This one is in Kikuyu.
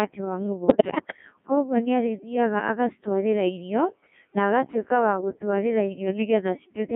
wa mũgũnda, kwoguo nĩarĩthiaga agacitwarĩra irio, nagatwĩka wagũtwarĩra irio nĩgetha citwĩke